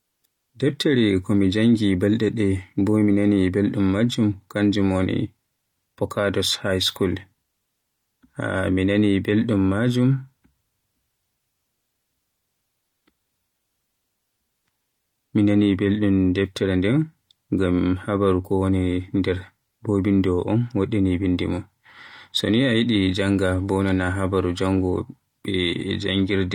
Deftere ko janngi balde ɗe bo mi naani beldum maajjum kanjum woni Forcados High School, mi naani belɗum majjum, deftere nden ngam habaru ko woni nder, bo bindowo on woddini bindi mum. So ni a yiɗi jannga bo naana habaaru jangowoɓe e janngirde